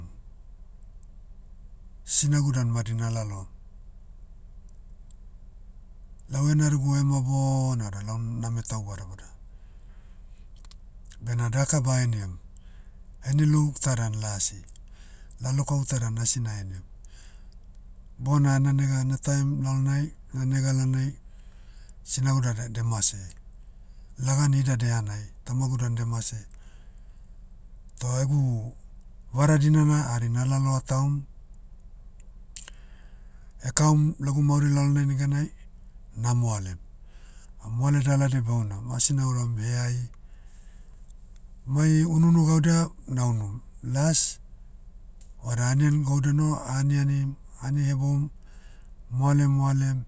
Sinagu dan madi nalaloam. Lau enarigu ema bona da lau name tau badabada. Bena daka baheniam, heni lou ta dan lasi. Lalokau ta dan asi nahenim. Bona na nega na taim lalonai, na nega lalnai, sinagu da- da demase. Lagan hida dehanai, tamagu dan demase, toh egu, vara dinana hari na laloa taom. Ekaum lagu mauri lalonai neganai, na moalem. Ah moale daladia behouna, ma asi nauram heai. Mai ununu gaudia, na unum. Las, vada anian gauda noho, anianim, ani heboum, moale moalem,